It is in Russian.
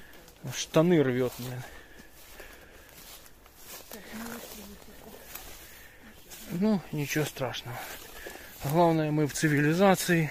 Ну, штаны рвет, блин. Ну, ничего страшного. Главное, мы в цивилизации.